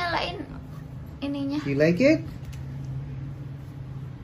nyalain ininya. You like it?